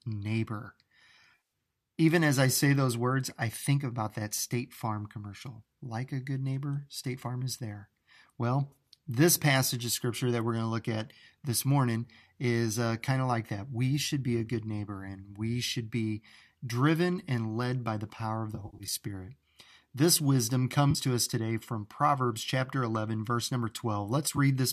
Neighbor. Even as I say those words, I think about that State Farm commercial. Like a good neighbor, State Farm is there. Well, this passage of scripture that we're going to look at this morning is uh, kind of like that. We should be a good neighbor and we should be driven and led by the power of the Holy Spirit. This wisdom comes to us today from Proverbs chapter 11, verse number 12. Let's read this